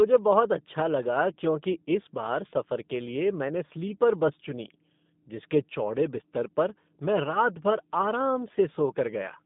मुझे बहुत अच्छा लगा क्योंकि इस बार सफर के लिए मैंने स्लीपर बस चुनी जिसके चौड़े बिस्तर पर मैं रात भर आराम से सो कर गया।